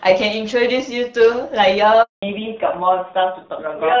I can introduce you too like you all maybe got more stuff to talk about